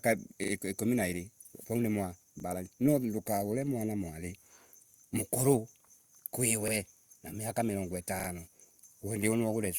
wa ikumi na iri. Vau niwalaban no ndukaqure mwanamwari mukuru kwiwe na miaka mirongo itano. Indi io nwogure